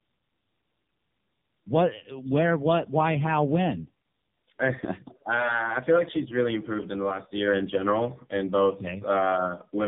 What, where, what, why, how, when? uh, I feel like she's really improved in the last year in general, in both okay. uh,